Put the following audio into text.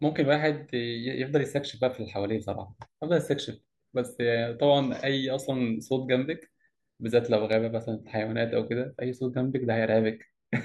ممكن واحد ي- يفضل يستكشف بقى في اللي حواليه صراحة يفضل يستكشف بس آه، طبعا اي اصلا صوت جنبك بالذات لو غابة مثلا حيوانات او كده اي صوت جنبك ده هيرعبك